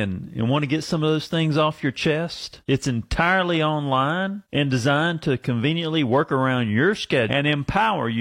and, and want to get some of those things off your chest, it's entirely online and designed to conveniently work around your schedule and empower